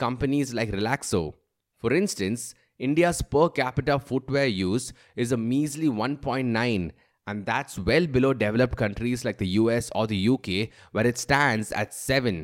companies like Relaxo. For instance, India's per capita footwear use is a measly 1.9, and that's well below developed countries like the US or the UK, where it stands at 7.